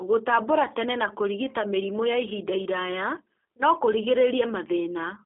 gũtambũra tene na kũrigita mĩrimũ ya ihinda iraya no kũrigĩrĩrie mathĩna